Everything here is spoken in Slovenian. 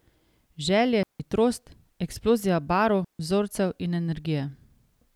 Želje, hitrost, eksplozija barv, vzorcev in energije.